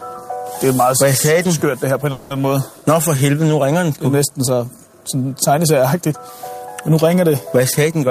det er meget skørt, det her på en eller anden måde. Nå, for helvede, nu ringer den. Det er næsten så sådan tegneserieagtigt. Men nu ringer det. Hvad sagde den gør